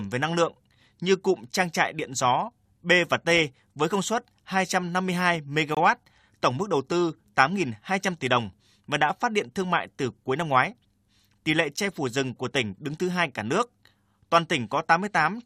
về năng lượng như cụm trang trại điện gió B và T với công suất 252 MW, tổng mức đầu tư 8.200 tỷ đồng và đã phát điện thương mại từ cuối năm ngoái tỷ lệ che phủ rừng của tỉnh đứng thứ hai cả nước. Toàn tỉnh có 88